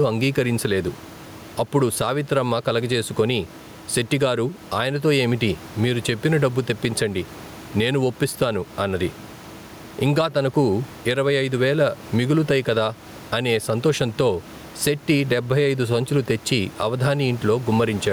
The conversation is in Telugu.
అంగీకరించ లేదు అప్పుడు సావిత్రమ్మ కలగజేసుకొని శెట్టిగారూ ఆయనతో ఏమిటి మీరు చెప్పిన డబ్బు తెప్పించండి నేను వొప్పిస్తాను అన్నది ఇంకా తనకు, యిరవై ఐదు వేల మిగులుతై కదా అనే సంతోషంతో శెట్టి డెభ్భై ఐదు సంచులూ తెచ్చి అవధాని ఇంట్లో గుమ్మరించాడు.